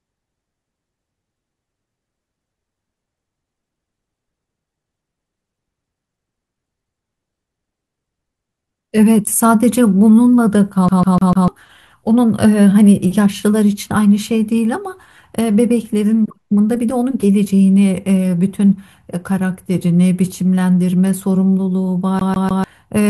Evet, sadece bununla da kalmıyor. Onun e, hani yaşlılar için aynı şey değil ama e, bebeklerin bakımında bir de onun geleceğini, e, bütün e, karakterini biçimlendirme sorumluluğu var. E,